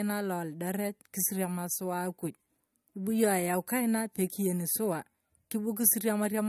aloeldoret, kisirim suwa akuj, ibu yong yau kaina pekiyeni suwa bu kisiriamariam